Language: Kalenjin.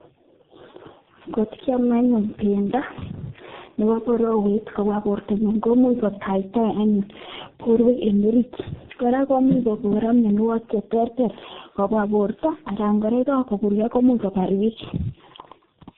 Kot kiam anyun pendo nepo borowet koba borta nyon kora komuch kokon miando cheterter kobwa borta anan kora yekakobirya komuch kobar bik